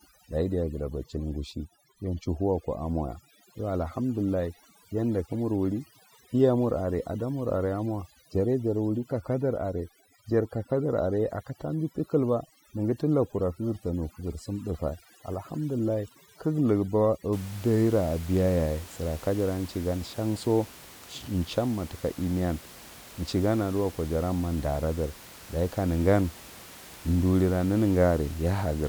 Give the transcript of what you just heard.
daye diya ga ta badichin gushe yau challhu wa ko a mo ya, yau allahamdullah, yanɗa ka mur wuri iya mur are ada mundi are a mo, jorye jor wuri kaka dar are jar kaka darye a katambi tiklba, nege tilakura kagir tanuwa kagir sum thufe allahamdullah ka ga luba adera abeyaye sira ka jara chigan shanso chanuna tika imiyan chigan aduwako jara ma dara dar daye ka negan durira neneghi are yahagir.